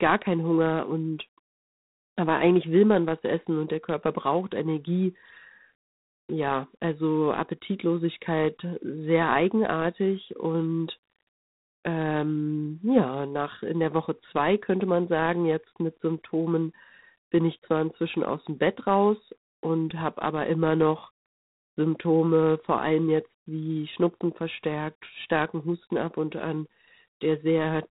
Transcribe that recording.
gar keinen Hunger und aber eigentlich will man was essen und der Körper braucht Energie. Ja, also Appetitlosigkeit sehr eigenartig und ähm, ja, nach in der Woche zwei könnte man sagen, jetzt mit Symptomen bin ich zwar inzwischen aus dem Bett raus und habe aber immer noch Symptome, vor allem jetzt wie Schnupfen verstärkt, starken Husten ab und an, der sehr